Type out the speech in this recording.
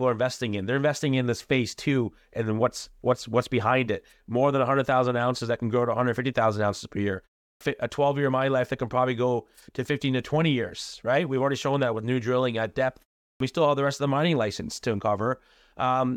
are investing in. They're investing in this phase two and then what's what's what's behind it. More than 100,000 ounces that can grow to 150,000 ounces per year. A 12 year mine life that can probably go to 15 to 20 years, right? We've already shown that with new drilling at depth, we still have the rest of the mining license to uncover. Um,